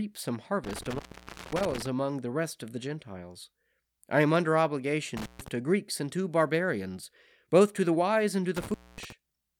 reap some harvest among the rest of the Gentiles. I am under obligation to Greeks and to barbarians, both to the wise and to the